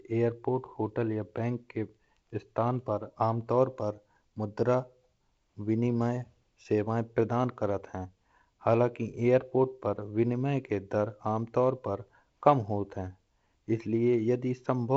Airport hotel या bank के इस्थान पर आमतौर पर मुद्रा विनिमय सेवाएं प्रदान करत हैं। हालाँकि एयरपोर्ट पर विनिमय के दर आमतौर पर कम होत हैं। इसलिए यदि संभव